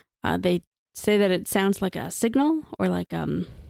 Uh, they say that it sounds like a signal or like um